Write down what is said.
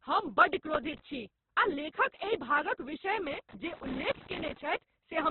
हम बड्ड क्रोधित छी आ लेखक एहि भागक विषयमे जे उल्लेख कयने छथि से